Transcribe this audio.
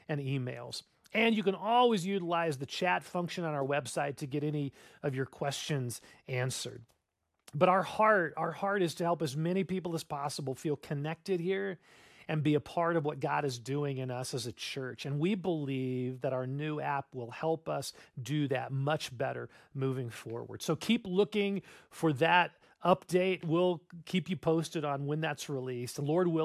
and emails. And you can always utilize the chat function on our website to get any of your questions answered. But our heart, our heart is to help as many people as possible feel connected here and be a part of what God is doing in us as a church. And we believe that our new app will help us do that much better moving forward. So keep looking for that update. We'll keep you posted on when that's released. Lord